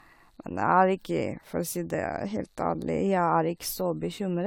Men jeg er ikke for å si det helt ærlig, jeg er ikke så bekymret.